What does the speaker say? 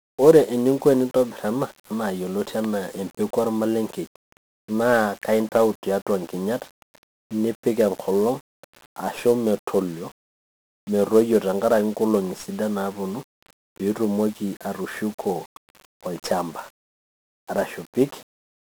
ore eninko enintobir ena, anaa yioloti anaa embeku ormalenkei, naa kaa intau tiatua nkinyat, nipik enkolong' ashu metoyio, metoyio tenkaraki inkolongi sidan naapuonu, pee itumoki atushuko olchampa. arashu pee ipik